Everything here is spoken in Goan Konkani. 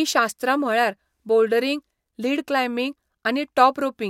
शास्त्रां म्हळ्यार बोल्डरिंग, लीड क्लायंबिंग आनी टॉप रोपिंग.